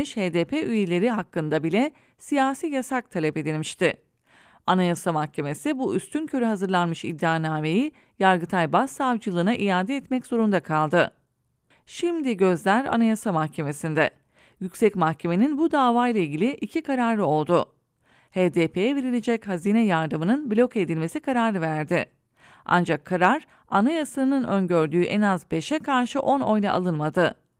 HDP üyeleri hakkında bile siyasi yasak talep edilmişti. Anayasa Mahkemesi bu üstün körü hazırlanmış iddianameyi Yargıtay Başsavcılığına iade etmek zorunda kaldı. Şimdi gözler Anayasa Mahkemesi'nde. Yüksek Mahkemenin bu davayla ilgili iki kararı oldu. HDP'ye verilecek hazine yardımının bloke edilmesi kararı verdi. Ancak karar anayasanın öngördüğü en az 5'e karşı 10 oyla alınmadı.